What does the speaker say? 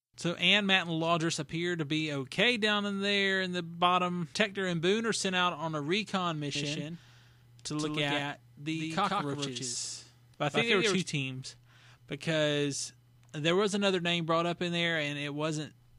So Anne, Matt, and Lourdes appear to be okay down in there in the bottom. Tector and Boone are sent out on a recon mission to look at the cockroaches. But I think there were two teams because there was another name brought up in there, and it wasn't